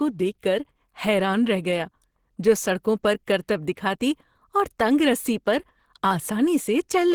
کو دیکھ کر حیران رہ گیا جو سڑکوں پر کرتب دکھاتی اور تنگ رسی پر آسانی سے چل